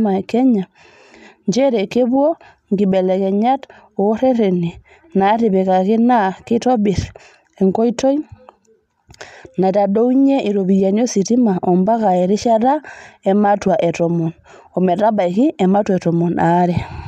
e Kenya, njeree kepuo nkibelekenyat ooreteni naatipikaki naa keitobir enkoiti naitodounye iropiyiani ositima ombaka erishata ematua e tomon ometabaiki ematua e tomon aare.